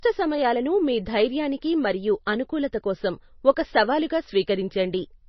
సమయాలను మీ ధైర్యానికి మరియు అనుకూలత కోసం ఒక సవాలుగా స్వీకరించండి.